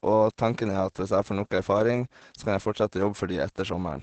Og tanken er at hvis jeg får nok erfaring, så kan jeg fortsette å jobbe for de etter sommeren.